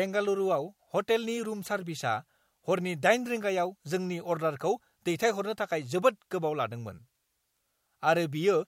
बेंगालुरुआव हटेलनि रुम सार्विसआ हरनि 8 रिंगायाव जोंनि अर्डारखौ दैथायहरनो थाखाय जोबोद गोबाव लादोंमोन, आरो बियो